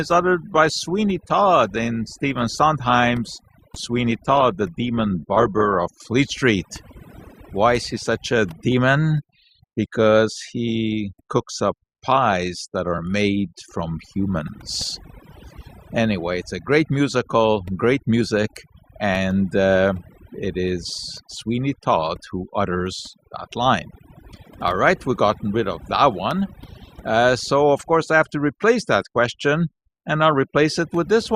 is uttered by Sweeney Todd in Stephen Sondheim's Sweeney Todd, the demon barber of Fleet Street. Why is he such a demon? Because he cooks up pies that are made from humans. Anyway, it's a great musical, great music, and uh, it is Sweeney Todd who utters that line. All right, we've gotten rid of that one. Uh, so, of course, I have to replace that question, and I'll replace it with this